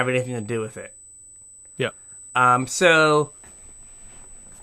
anything to do with it. Yeah. Um. So